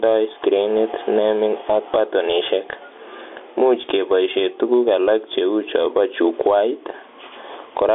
screnit neming ak batonishek- much koboishe tuguk alak cheu chobo jukwait, kora